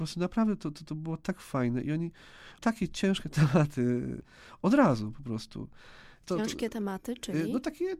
prostu naprawdę to, to, to było tak fajne i oni takie ciężkie tematy od razu po prostu. To, ciężkie tematy, y, czyli? No takie